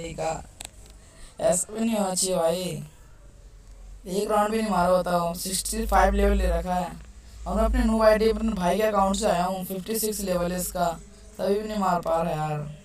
का ऐसा भी नहीं होना चाहिए भाई एक राउंड भी नहीं मारा बताओ सिक्सटी फाइव लेवल ले रखा है और मैं अपने नूब आई डी अपने भाई के अकाउंट से आया हूँ फिफ्टी सिक्स लेवल है इसका तभी भी नहीं मार पा रहा यार